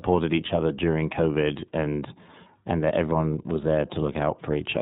supported each other during COVID and and that everyone was there to look out for each